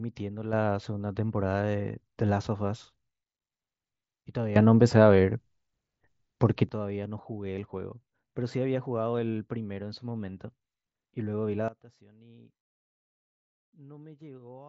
emitiendo la segunda temporada de The Last of Us y todavía no empecé a ver porque todavía no jugué el juego. Pero sí había jugado el primero en su momento y luego vi la adaptación y no me llegó